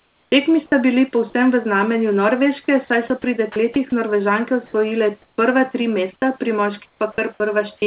Tekmi sta bili povsem v znamenju Norveške, saj so pri dekletih Norvežanke osvojile prva tri mesta, pri moških pa kar prva